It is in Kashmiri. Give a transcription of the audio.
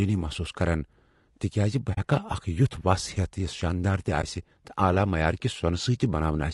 محسوس کران تِکیازِ بہٕ ہیکا اکھ یتھ وَس ہیتھ یس شاندار تہ آسہ تہٕ اعلی معیارکِہ سونہٕ سۭتۍ بناونہٕ